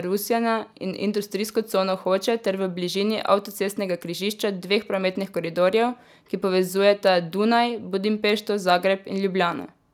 Rusjana in industrijsko cono Hoče ter v bližini avtocestnega križišča dveh prometnih koridorjev, ki povezujeta Dunaj, Budimpešto, Zagreb in Ljubljano.